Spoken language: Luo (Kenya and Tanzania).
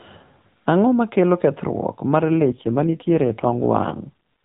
ang'o makelo kethruok mar leche mantie e tong wang'